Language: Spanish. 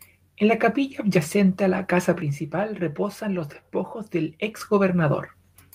En la capilla adyacente a la casa principal reposan los despojos del ex-gobernador.